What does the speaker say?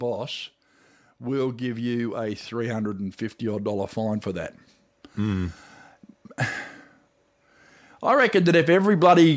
boss. We'll give you a three hundred and fifty odd dollar fine for that. Hmm. I reckon that if every bloody